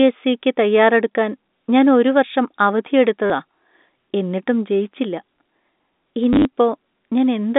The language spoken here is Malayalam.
എസ്. സി. ക്ക് തയ്യാറെടുക്കാൻ ഞാൻ ഒരു വർഷം അവധിയെടുത്തെതാ എന്നിട്ടും ജയിച്ചില്ല. ഇനി ഇപ്പോ ഞാൻ എന്താ